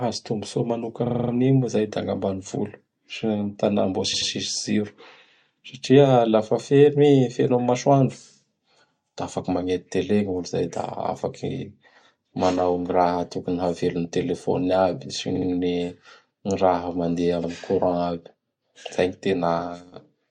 mahazo tombotsoa manoka amin'igny moa zay da gn' ambanivolo sy ny tana mbô tsy misy jiro. Satria lafa feno i, feno amin'ny masoandro. Da afaky magnety tele gn' olo izay; da afaky manao gn raha tokony hahavelo gn telefoniny aby sy gn ny raha mandefa amin'ny courant aby. Izay gny tena